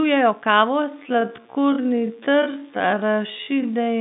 kavo, sladkorni trs, arašide